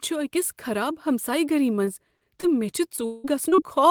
چھ أکس خراب ہمسایہ گری منٛز تہٕ مےٚ چھ ژوٗر گژھنُک خوف۔